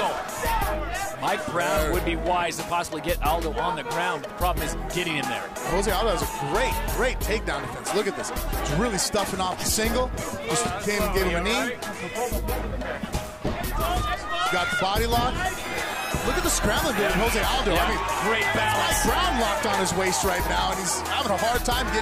Mike Brown would be wise to possibly get Aldo on the ground. The problem is getting him there. Jose Aldo has a great, great takedown defense. Look at this. He's really stuffing off the single. Just came and gave him a knee. Got the body lock. Look at the scrambling yeah. Jose Aldo. Yeah. I mean, great balance. Mike Brown locked on his waist right now, and he's having a hard time getting